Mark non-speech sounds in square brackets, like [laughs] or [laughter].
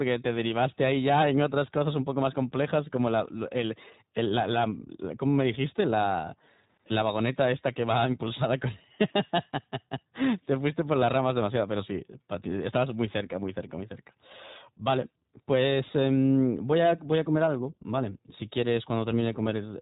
qué te derivaste ahí ya en otras cosas un poco más complejas, como la, lo- el, el- la, la- la- ¿cómo me dijiste? La, la vagoneta esta que va impulsada con... [laughs] Te fuiste por las ramas demasiado, pero sí, pati- estabas muy cerca, muy cerca, muy cerca. Vale, pues em, voy a, voy a comer algo, ¿vale? Si quieres, cuando termine de comer,